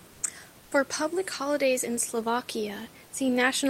For Public holidays in Slovakia see National